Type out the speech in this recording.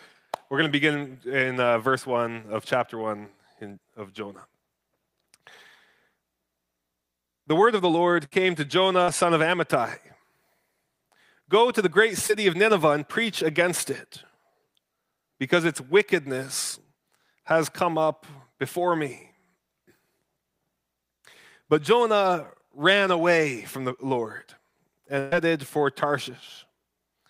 We're going to begin in uh, verse 1 of chapter 1 in, of Jonah the word of the Lord came to Jonah, son of Amittai Go to the great city of Nineveh and preach against it, because its wickedness has come up before me. But Jonah ran away from the Lord and headed for Tarshish.